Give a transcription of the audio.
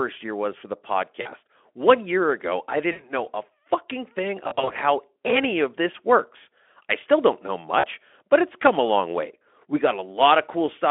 first year was for the podcast. One year ago, I didn't know a fucking thing about how any of this works. I still don't know much, but it's come a long way. We got a lot of cool stuff